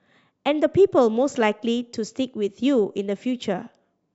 and the people most likely to stick with you in the future